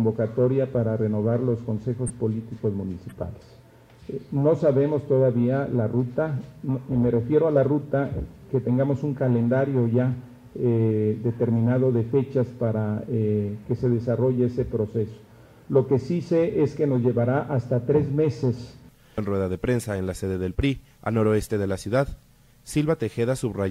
convocatoria para renovar los consejos políticos municipales. No sabemos todavía la ruta, y me refiero a la ruta que tengamos un calendario ya eh, determinado de fechas para eh, que se desarrolle ese proceso. Lo que sí sé es que nos llevará hasta tres meses. En rueda de prensa en la sede del PRI, al noroeste de la ciudad, Silva Tejeda subrayó